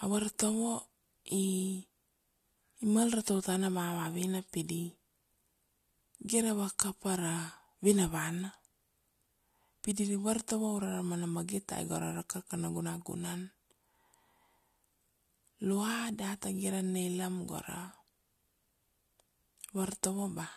a vartovo i, i mal ra tutana ma vavina pi di gire vakapa ra vinavana, pi dir i vartovo ure ra mana magit aiga rakaka nagunan, lua da ta gire neilem go ra vartovo ba